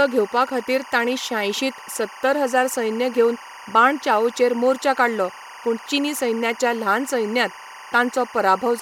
घेवपाखातीर तांणी शांयशीं त सत्तर हजार सैन्य घेवन बाण चाओचेर मोर्चा काडलो पूण चीनी सैन्याच्या ल्हान सैन्यान तांचो पराभव